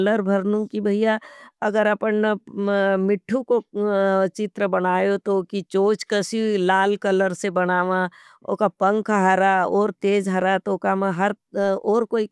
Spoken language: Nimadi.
कलर भड़नू की भईया, अगर अपन मिठ्थू को चीत्र बनाओतो की, जोज कसी लाल कलर से बनाओं। उका पंख अरा, उर तेज अरातो उकामा हर और कोई